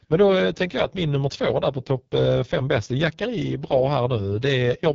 Men då eh, tänker jag att min nummer två där på topp eh, fem bäst, jackar i bra här nu. Det är, jag har